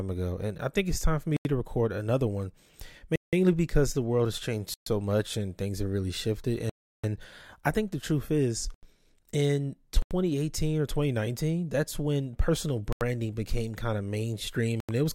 ago. And I think it's time for me to record another one, mainly because the world has changed so much and things have really shifted. And I think the truth is, in 2018 or 2019, that's when personal branding became kind of mainstream and it was